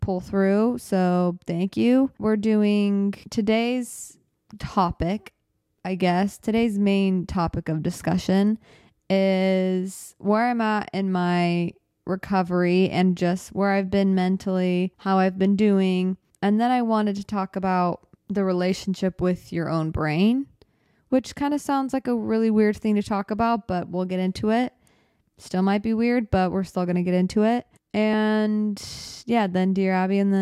pull through. So thank you. We're doing today's topic, I guess, today's main topic of discussion is where I'm at in my recovery and just where I've been mentally, how I've been doing. And then I wanted to talk about the relationship with your own brain, which kind of sounds like a really weird thing to talk about, but we'll get into it. Still might be weird, but we're still going to get into it. And yeah, then Dear Abbey, and